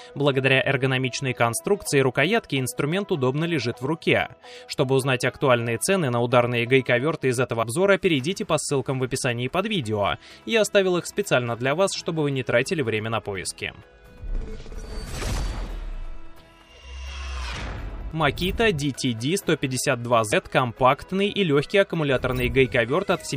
Благодаря эргономичной конструкции рукоятки инструмент удобно лежит в руке. Чтобы узнать актуальные цены на ударные гайковерты карты из этого обзора, перейдите по ссылкам в описании под видео. Я оставил их специально для вас, чтобы вы не тратили время на поиски. Makita DTD-152Z – компактный и легкий аккумуляторный гайковерт от